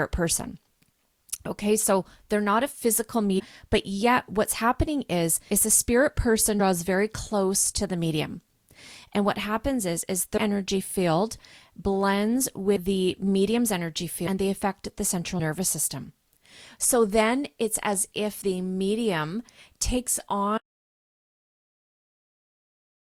person. Okay, so they're not a physical medium, but yet what's happening is is the spirit person draws very close to the medium. And what happens is is their energy field blends with the medium's energy field and they affect the central nervous system. So then it's as if the medium takes on